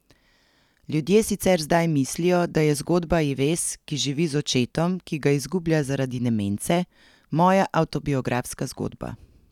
Ljudje sicer zdaj mislijo, da je zgodba Ives, ki živi z očetom, ki ga izgublja zaradi demence, moja avtobiografska zgodba.